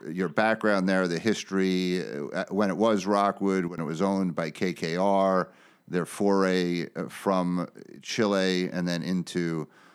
your background there, the history, when it was Rockwood, when it was owned by KKR, their foray from Chile and then into